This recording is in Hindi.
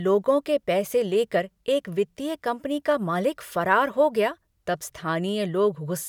लोगों के पैसे लेकर एक वित्तीय कंपनी का मालिक फरार हो गया तब स्थानीय लोग गुस्से